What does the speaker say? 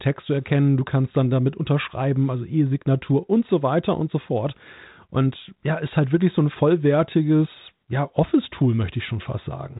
Text zu erkennen. Du kannst dann damit unterschreiben, also E-Signatur und so weiter und so fort. Und ja, ist halt wirklich so ein vollwertiges ja, Office-Tool, möchte ich schon fast sagen.